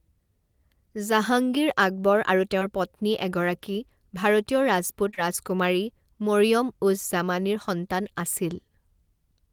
জাহাঙ্গীৰ আকবৰ আৰু তেওঁৰ পত্নী এগৰাকী ভাৰতীয় ৰাজপুত ৰাজকুমাৰী মৰিয়ম উজ জামানিৰ সন্তান আছিল।